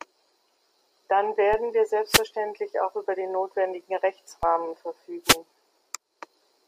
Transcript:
Dann werden wir selbstverständlich auch über den notwendigen Rechtsrahmen verfügen.